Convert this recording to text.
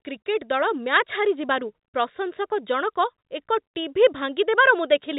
Cricket ଦଳ match ହାରିଯିବାରୁ ପ୍ରଶଂସକ ଜଣକ ଏକ ଟିଭି ଭାଙ୍ଗିଦେବାର ମୁଁ ଦେଖିଲି।